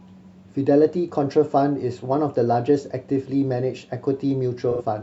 Fidelity Contrafund is one of the largest actively managed equity mutual fund